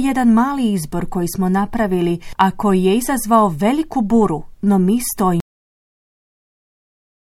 jedan mali izbor koji smo napravili, a koji je izazvao veliku buru, no mi stojimo